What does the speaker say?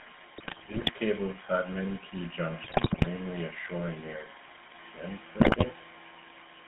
These cables had many key junctions, namely, a shore near Cienfuegos.